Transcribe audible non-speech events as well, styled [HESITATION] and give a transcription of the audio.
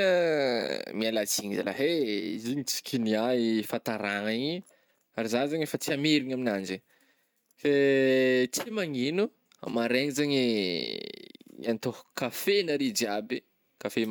mialatsigny zalahy eh, izy igny tsy kigniah i fahataragna igny, ary zah zegny efa tsy amerigna amignazy eh, [HESITATION] tsy magnino amaraigna zany iii, hiantohako kafe nare jiaby eh, kafe